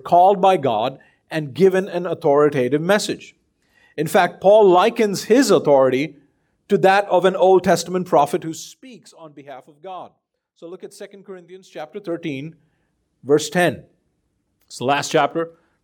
called by God and given an authoritative message. In fact, Paul likens his authority to that of an Old Testament prophet who speaks on behalf of God. So look at 2 Corinthians chapter 13, verse 10. It's the last chapter,